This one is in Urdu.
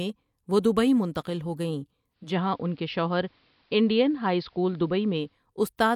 میں وہ دبئی منتقل ہو گئیں جہاں ان کے شوہر انڈین ہائی اسکول دبئی میں استاد